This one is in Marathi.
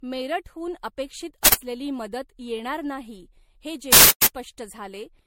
मेरठहून अपेक्षित असलेली मदत येणार नाही हे जेव्हा स्पष्ट झाले,